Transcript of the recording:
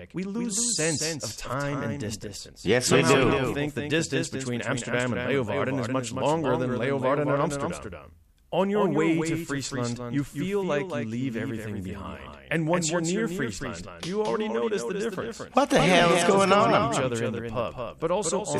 we lose sense of time and distance. Yes, Somehow we do. people think the distance between Amsterdam and Leeuwarden is much longer than Leeuwarden and Amsterdam. On your way to Friesland, you feel like you leave everything behind. And once you're near Friesland, you already notice the difference. What the hell is going on? Each other in the pub, but also